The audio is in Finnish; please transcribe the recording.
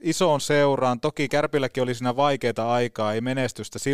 isoon seuraan. Toki Kärpilläkin oli siinä vaikeita aikaa, ei menestystä sillä